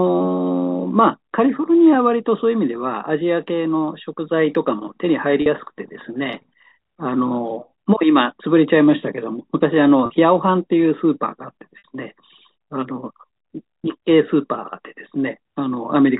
のーまあ、カリフォルニアは割とそういう意味では、アジア系の食材とかも手に入りやすくてですね、あのーもう今、潰れちゃいましたけども、昔、あの、ヤオハンっていうスーパーがあってですね、あの、日系スーパーでですね、あの、アメリ